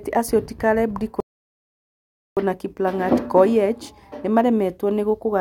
acio ti Caleb Ndiku na Kiplangat Koiech, nĩ maremetwo ni